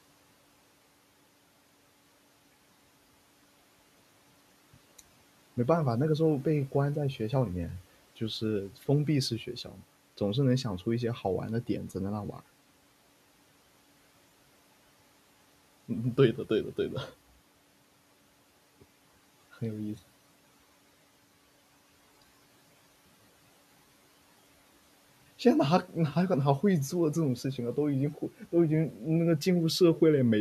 没办法，那个时候被关在学校里面，就是封闭式学校嘛，总是能想出一些好玩的点子在那玩儿嗯，对的，对的，对的，很有意思。现在哪哪有哪会做这种事情啊？都已经会都已经那个进入社会了，也没